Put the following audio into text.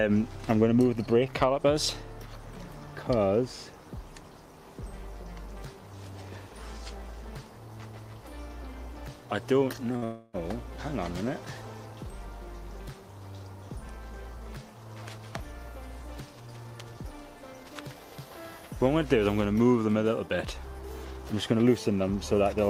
Um, I'm going to move the brake calipers because I don't know. Hang on a minute. What I'm going to do is I'm going to move them a little bit. I'm just going to loosen them so that they'll